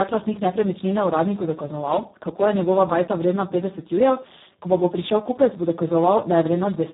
lastnik nepremičnine uradniku dokazoval, kako je njegova bajta vredna petdeset jurjev, ko pa bo prišel kupec, bo dokazoval, da je vredna dvesto